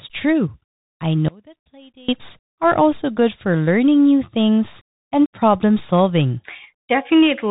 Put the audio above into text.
true. I know that playdates are also good for learning new things and problem solving. Definitely.